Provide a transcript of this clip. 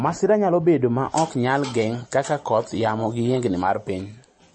Masira nyalo bedo ma ok nyal geng' kaka kodh yamo, gi yiengni mar piny.